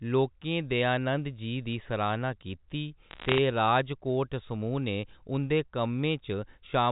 लोकें दयानंद जी दी सराह्‌ना कीती ते राजकोट समूह् ने उं'दे कम्में च